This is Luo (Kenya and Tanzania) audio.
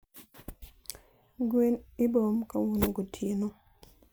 gwen iboom kawuono gotieno